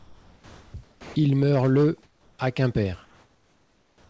Il meurt le à Quimper.